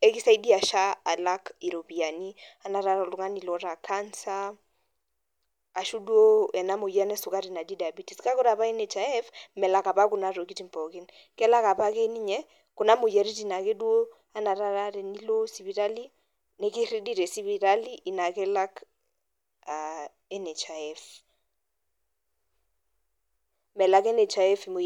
ekisaidii sha alak iropiyiani anaa nai oltungani oata kansa kak ore apa nhif melak apa ntokitin pooki kelak apa ninye kuna moyiaritin ake duo anaa enilo sipitali nikiridi tesipitali ina ake elak nhif melak nhif